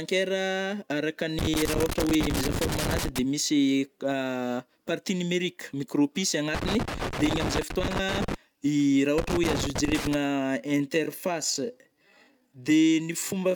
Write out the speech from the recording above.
bancaire a arakany rah ôhatra oe mizaha forme nazy de misy a partie numerique micropisy agnatiny de igny amzay ftoagana i rah ôhatra oe azo ijerevagna interface de ny fomba